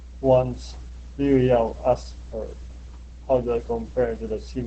Once, Liu Yao asked her: How do I compare to the Sima